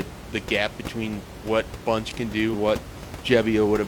that the gap between what Bunch can do and what Gebbia would have